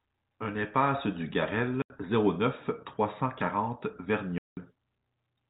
un impasse du Garrel, zéro neuf, trois cent quarante Verniolle